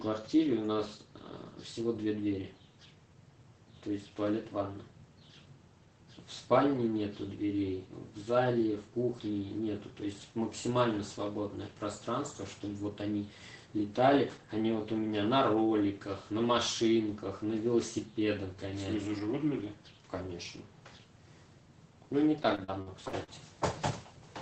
квартире у нас а, всего две двери. То есть туалет, ванна. В спальне нету дверей, в зале, в кухне нету. То есть максимально свободное пространство, чтобы вот они летали. Они вот у меня на роликах, на машинках, на велосипедах гоняли. Снизу живут люди? Конечно. Ну, не так давно, кстати.